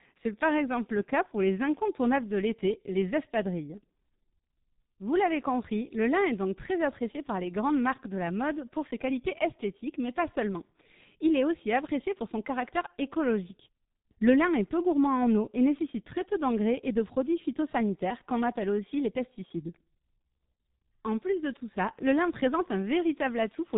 C'est par exemple le cas pour les incontournables de l'été, les espadrilles. Vous l'avez compris, le lin est donc très apprécié par les grandes marques de la mode pour ses qualités esthétiques, mais pas seulement. Il est aussi apprécié pour son caractère écologique. Le lin est peu gourmand en eau et nécessite très peu d'engrais et de produits phytosanitaires qu'on appelle aussi les pesticides. En plus de tout ça, le lin présente un véritable atout pour